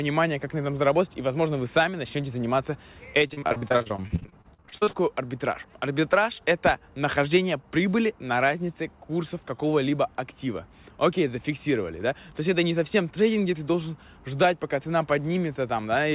понимание, как на этом заработать, и, возможно, вы сами начнете заниматься этим арбитражом. Что такое арбитраж? Арбитраж – это нахождение прибыли на разнице курсов какого-либо актива. Окей, зафиксировали, да? То есть это не совсем трейдинг, где ты должен ждать, пока цена поднимется там, да,